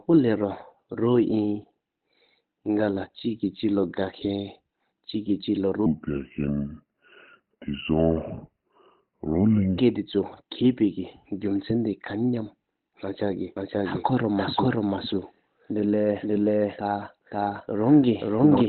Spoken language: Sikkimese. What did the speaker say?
རང་ལྷན་དགེ་ཆུ་ནེ་ཐང་པོ་ལེ་རང་རོ་ཨིན། ནེ་ག་ལ་ཅིག་ཀེ་ཅིག་ལོ་ག་ཁན་། ཅིག་ཀེ་ཆེ་ལོ་རོ་ཕ་ཁན། ཐིང་སོ་རོང་ལྷན་དགེ་དེ་ཆུ་ཁེ་པེ་ཀེ་གུམ་ཆེན་དེ་ཁན་ནམ། ནག་ཆ་ཀེ་ཧ་ཁོ་རོ་མ་སུ། ཏོ་སེ་ཐ་རང་ཀེ་ནོར་ཐོལ་ཧེ་ན་ཡང་ཡ་ནེ་མུ་ཀེ་ནོར་ཐོལ་ཧེ་ན་ཡང་།